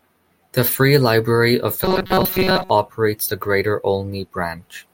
The Free Library of Philadelphia operates the Greater Olney Branch.